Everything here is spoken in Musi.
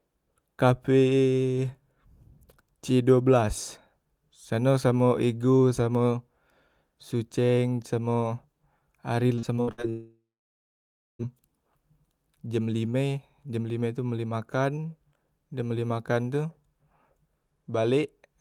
kafe c due belas sano samo ego, samo suceng, samo aril, samo raja jam lime, jam lime tu beli makan, beli makan tu balek,